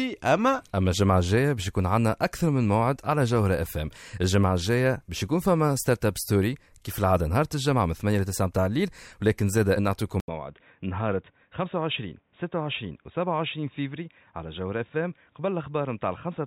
اما اما الجمعه الجايه باش يكون عندنا اكثر من موعد على جوهره اف ام الجمعه الجايه باش يكون فما ستارت اب ستوري كيف العاده نهار الجمعه من 8 ل 9 متاع الليل ولكن زاد نعطيكم موعد نهارة 25 26 و 27 فيفري على جوهر اف ام قبل الاخبار نتاع الخمسه